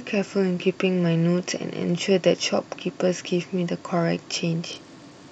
careful in keeping my notes and ensure that shopkeepers give me the correct change